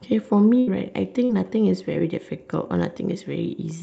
okay for me right I think nothing is very difficult or nothing is really